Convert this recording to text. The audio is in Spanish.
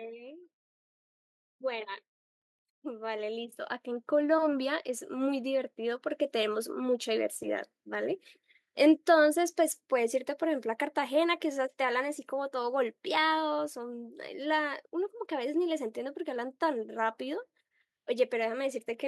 Ok. Bueno, Vale, listo. Acá en Colombia es muy divertido porque tenemos mucha diversidad, ¿vale? Entonces, pues puedes irte, por ejemplo, a Cartagena, que esas te hablan así como todo golpeado, son eh, la... uno como que a veces ni les entiende porque hablan tan rápido. Oye, pero déjame decirte que